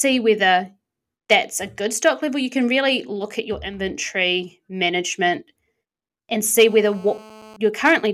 see whether that's a good stock level. You can really look at your inventory management and see whether what you're currently